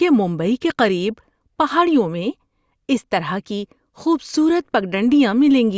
کہ ممبئی کے قریب پہاڑیوں میں اس طرح کی خوبصورت پگڈنڈیاں ملیں